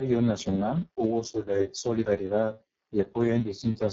Nacional hubo solidaridad y apoyo en distintas